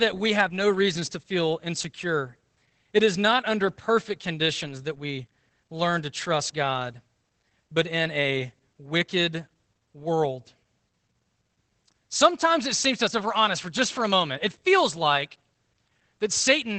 that we have no reasons to feel insecure. It is not under perfect conditions that we learn to trust God, but in a wicked world Sometimes it seems to us, if we're honest for just for a moment, it feels like that Satan